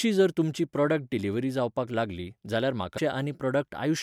अशी जर तुमची प्रोडक्ट डिलिवरी जावपाक लागली, जाल्यार म्हाका तुमचे आनी प्रोडक्टआयुश्यभर